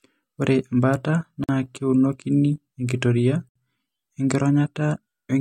Ore embaata naa keunokini enkitoria enkironyata o